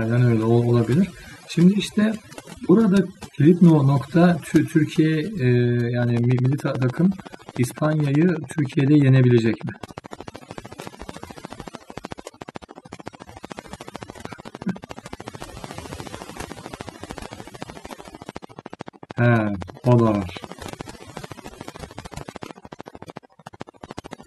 Aynen öyle ol- olabilir. Şimdi işte burada kilit no- nokta Tü- Türkiye e, yani mi- milli ta- takım İspanya'yı Türkiye'de yenebilecek mi? He, o da var.